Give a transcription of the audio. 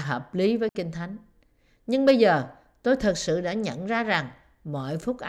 hợp lý với Kinh Thánh. Nhưng bây giờ tôi thật sự đã nhận ra rằng mọi phúc